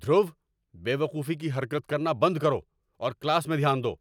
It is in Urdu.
دھرو، بے وقوفی کی حرکت کرنا بند کرو اور کلاس میں دھیان دو!